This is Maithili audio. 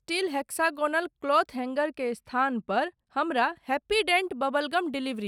स्टील हेक्सागोनल क्लॉथ हैंगर के स्थान पर हमरा happy dent bubble gum delivery